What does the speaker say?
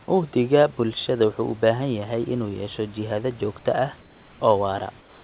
Uhdhigga bulshada wuxuu u baahan yahay in uu yeesho jihada joogtada ah oo waara.